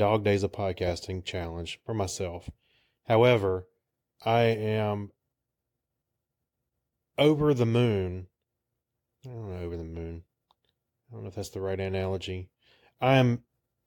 Dog Days of Podcasting challenge for myself. However, I am over the moon. I don't know, over the moon. I don't know if that's the right analogy. I am